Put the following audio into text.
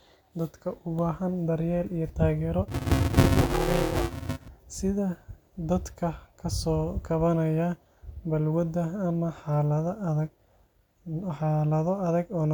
dadka u baahan daryeel iyo taageero dib--habeyn ah, sida dadka ka soo kabanaya balwadda ama xaalado adag oo